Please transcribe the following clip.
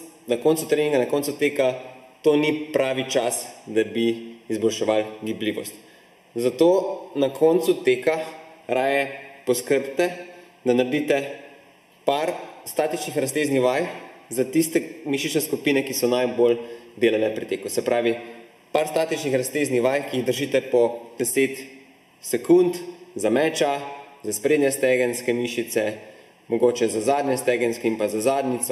na koncu treninga, na koncu teka to ni pravi čas, da bi izboljševali gibljivost. Zato na koncu teka raje poskrbite, da naredite par statičnih razteznih vaj za tiste mišične skupine, ki so najbolj delale pri teku. Se pravi, par statičnih razteznih vaj, ki jih držite po 10 sekund za meča, za sprednje stegenske mišice, mogoče za zadnje stegenske in pa za zadnico,